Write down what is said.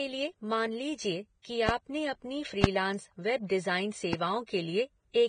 के लिए, मान लीजिए कि आपने अपनी फ़्रीलांस वेब डिज़ाइन सेवाओं के लिए एक